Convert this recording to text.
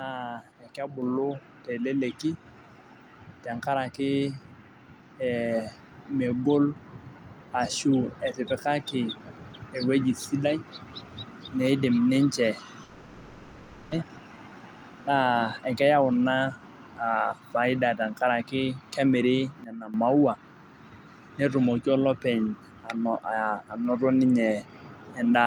naa ekebulu teleleki, tenkaraki ee megol ashu etipikake ewueji sidai neidim ninche naa ekeyau Ina aa faida tenkaraki kemiri, Nena maua, netumoki olopeny. anoto ninye edaa